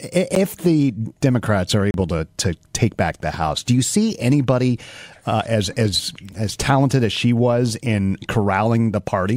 if the Democrats are able to, to take back the House, do you see anybody uh, as, as, as talented as she was in corralling the party?